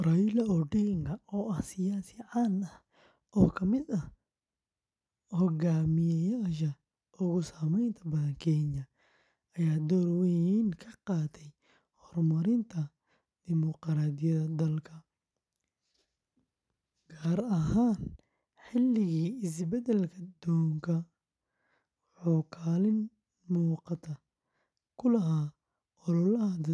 Raila Odinga, oo ah siyaasi caan ah oo ka mid ah hogaamiyeyaasha ugu saameynta badan Kenya, ayaa door weyn ka qaatay horumarinta dimuqraadiyadda dalka, gaar ahaan xilligii isbeddel-doonka. Wuxuu kaalin muuqata ku lahaa ololaha